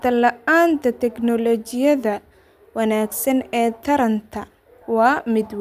la'aanta tignoolajiyada wanaagsan ee taranta waa mid